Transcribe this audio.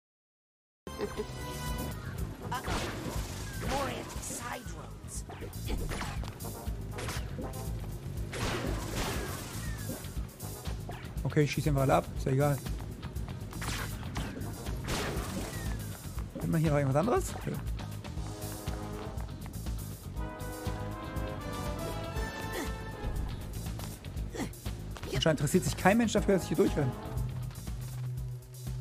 Okay, ich schieße einfach alle ab. Ist ja egal. Hat man hier noch irgendwas anderes? Okay. Anscheinend interessiert sich kein Mensch dafür, dass ich hier durchrenne.